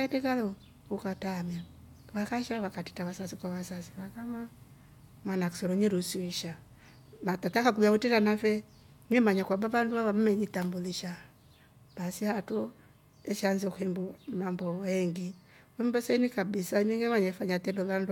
kaetekalo ukataame vakasha vakateta wasiwasi kwa wazazi nakama mwana akswere veru wesuwesha na tataha kulautile nave nimanya kwa vavandu we wamili tambulisha basi atoo esha anza kuhembu mambo weengi, kumbe saili kabisa nyewanya wayafanya tendo landuwa